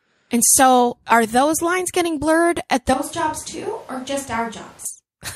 And so, are those lines getting blurred at those jobs too, or just our jobs?